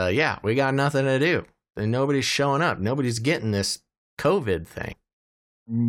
yeah, we got nothing to do. And nobody's showing up. Nobody's getting this COVID thing.